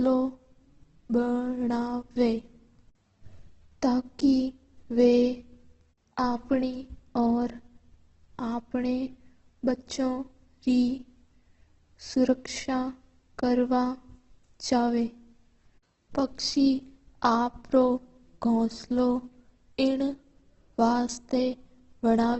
बनवा। और बा बिन महीना आप रे और आप रा बच्चा रे रक्षा करवा चावा हा। पक्षीक गोसला एण वास्ता बनवा